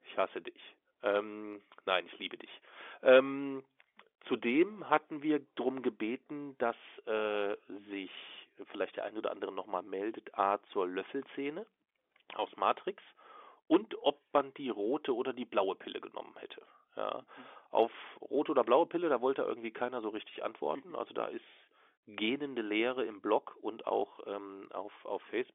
ich hasse dich. Ähm, nein, ich liebe dich. Ähm, Zudem hatten wir drum gebeten, dass äh, sich vielleicht der ein oder andere nochmal meldet, A, zur Löffelszene aus Matrix und ob man die rote oder die blaue Pille genommen hätte. Ja. Mhm. Auf rote oder blaue Pille, da wollte irgendwie keiner so richtig antworten. Mhm. Also da ist gähnende Lehre im Blog und auch ähm, auf, auf Facebook.